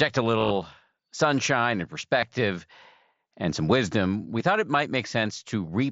inject a little sunshine and perspective and some wisdom, we thought it might make sense to